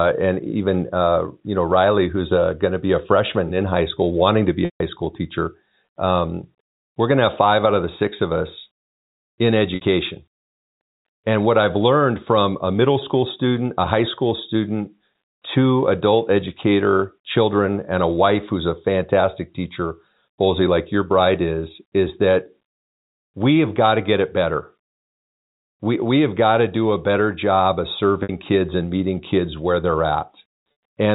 and even uh, you know Riley, who's uh, going to be a freshman in high school, wanting to be high school teacher. Um, we're going to have five out of the six of us in education. And what I've learned from a middle school student, a high school student, two adult educator children, and a wife who's a fantastic teacher, Bolsey, like your bride is, is that we have got to get it better. We, we have got to do a better job of serving kids and meeting kids where they're at. And